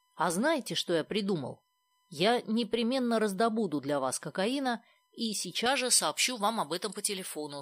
«А знаете, что я придумал? Я непременно раздобуду для вас кокаина и сейчас же сообщу вам об этом по телефону.